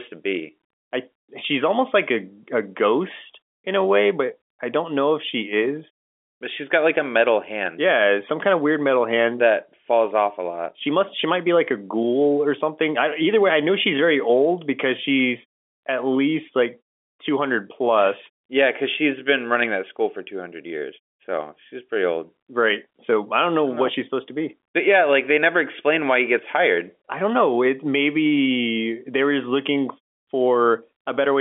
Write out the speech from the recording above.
to be? I she's almost like a a ghost in a way, but I don't know if she is. But she's got like a metal hand. Yeah, some kind of weird metal hand that falls off a lot. She must. She might be like a ghoul or something. I, either way, I know she's very old because she's at least like 200 plus. Yeah, because she's been running that school for 200 years. So she's pretty old. Right. So I don't know I don't what know. she's supposed to be. But yeah, like they never explain why he gets hired. I don't know. It maybe they were just looking for a better way